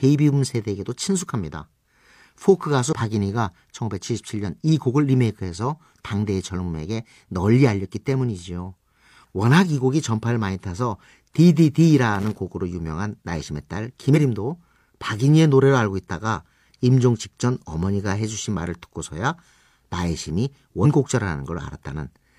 베이비붐 세대에게도 친숙합니다. 포크 가수 박인희가 1977년 이 곡을 리메이크해서 당대의 젊음에게 널리 알렸기 때문이지요. 워낙 이 곡이 전파를 많이 타서 DDD라는 곡으로 유명한 나이심의 딸 김혜림도 박인희의 노래로 알고 있다가 임종 직전 어머니가 해주신 말을 듣고서야 나이심이 원곡자라는 걸 알았다는